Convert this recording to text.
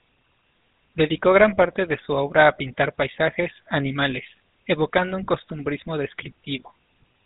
Dedicó gran parte de su obra a pintar paisajes, animales, evocando un costumbrismo descriptivo.